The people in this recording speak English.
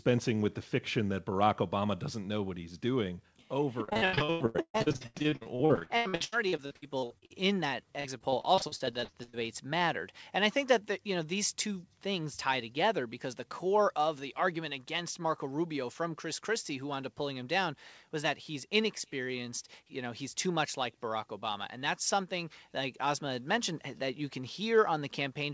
dispensing with the fiction that Barack Obama doesn't know what he's doing over and, and a, over. It and, just didn't work. And a majority of the people in that exit poll also said that the debates mattered. And I think that the, you know these two things tie together because the core of the argument against Marco Rubio from Chris Christie, who wound up pulling him down, was that he's inexperienced. You know, he's too much like Barack Obama, and that's something like Asma had mentioned eh, that you can hear on the campaign